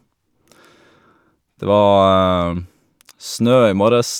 Det var snø i morges.